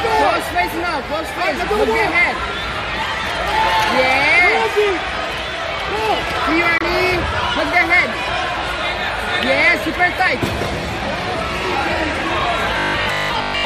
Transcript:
there. Cross face now. Cross face. Look your head. Yes. Go. Bring your knee. Look the head. Yes, super tight.